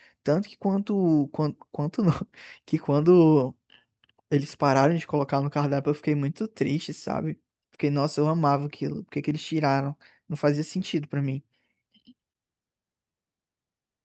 Tanto que quanto, quanto, quanto não, que quando eles pararam de colocar no cardápio, eu fiquei muito triste, sabe? Fiquei, nossa, eu amava aquilo. Por que que eles tiraram? Não fazia sentido pra mim.